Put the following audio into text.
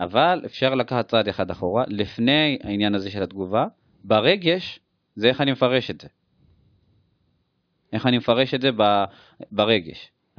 אבל אפשר לקחת צעד אחד אחורה, לפני העניין הזה של התגובה, ברגש, זה איך אני מפרש את זה. איך אני מפרש את זה ברגש.